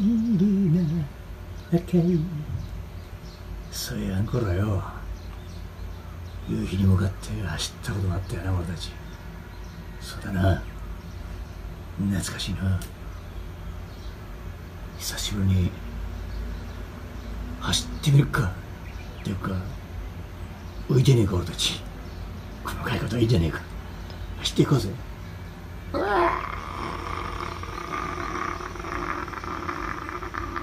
いるの赤いそういあんころよ夕日に向かって走ったこともあったよな俺たちそうだな懐かしいな久しぶりに走ってみるかっていうか浮いてねえか俺たちないことはいいじゃねえか走っていこうぜうわ